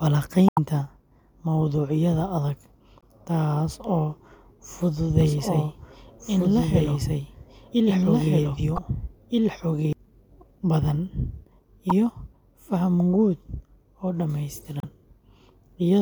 falanqaynta mowduucyada adag, taas oo fududeysa in la helo il-xogeedyo badan iyo faham guud oo dhameystiran,